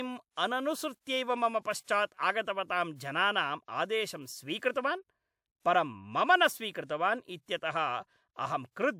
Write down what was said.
अननुसृत्यैव मम पश्चात् आगतवतां जनानां आदेशं स्वीकृतवान् परं मम न स्वीकृतवान् इत्यतः अहम्